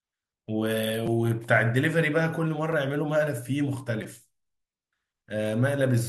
و- وبتاع الدليفري بقى كل مرة يعملوا مقلب فيه مختلف آه، مقلب